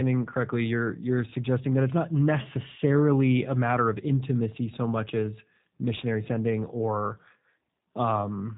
correctly, you're you're suggesting that it's not necessarily a matter of intimacy so much as missionary sending or um,